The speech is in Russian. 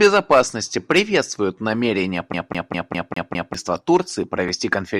Безопасности приветствует намерение правительства Турции провести